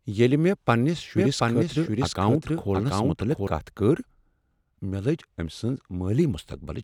ییٚلہ مےٚ پنٛنس شرس خٲطرٕ اکاونٹ کھولنس متعلق کتھ کٔر، مےٚ لٔج أمۍ سٕنٛد مٲلی مستقبلٕچ